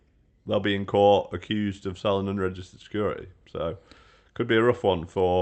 they'll be in court accused of selling unregistered security. So could be a rough one